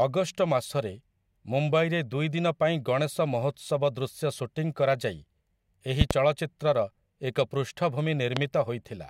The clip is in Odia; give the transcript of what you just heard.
ଅଗଷ୍ଟ ମାସରେ ମୁମ୍ବାଇରେ ଦୁଇ ଦିନ ପାଇଁ ଗଣେଶ ମହୋତ୍ସବ ଦୃଶ୍ୟ ଶୁଟିଂ କରାଯାଇ ଏହି ଚଳଚ୍ଚିତ୍ରର ଏକ ପୃଷ୍ଠଭୂମି ନିର୍ମିତ ହୋଇଥିଲା ।